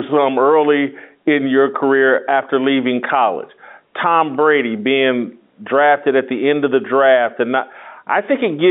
some early in your career after leaving college. Tom Brady being drafted at the end of the draft, and not, I think it